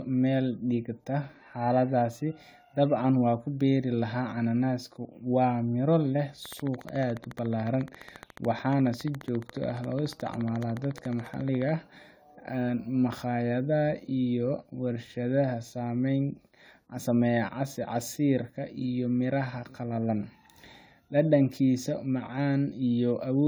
meel u dhiganta xaaladahaas, dabcan waan ku beeri lahaa cananas. Waa miro leh suuq aad u ballaaran, waxaana si joogto ah u isticmaala dadka maxalliga ah, makhaayadaha, iyo wershadaha sameeya casiirka iyo miraha qalalan. Dhadhankiisa macaan iyo